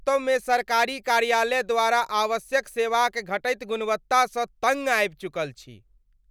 वास्तवमे सरकारी कार्यालय द्वारा आवश्यक सेवाक घटैत गुणवत्तासँ तङ्ग आबि चुकल छी।